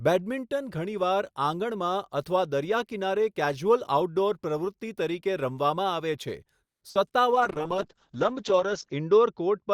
badminton ઘણીવાર આંગણમાં અથવા દરિયાકિનારે કેઝ્યુઅલ આઉટડોર પ્રવૃત્તિ તરીકે રમવામાં આવે છે, સત્તાવાર રમત લંબચોરસ ઇન્ડોર કોર્ટ